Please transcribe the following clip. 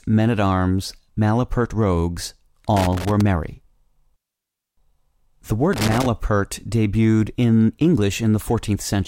men at arms, malapert rogues, all were merry. The word malapert debuted in English in the 14th